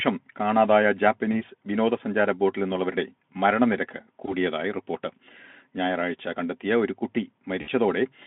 കാണാതായ ജാപ്പനീസ് വിനോദസഞ്ചാര ബോട്ടിൽ നിന്നുള്ളവരുടെ മരണനിരക്ക് കൂടിയതായി റിപ്പോർട്ട് ഞായറാഴ്ച കണ്ടെത്തിയ ഒരു കുട്ടി മരിച്ചതോടെ